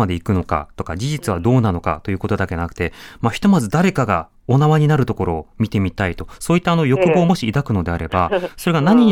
まで行くのかとか、事実はどうなのかということだけなくて、まあ、ひとまず誰かがお縄になるところを見てみたいとそういったあの欲望をもし抱くのであれば、それが何に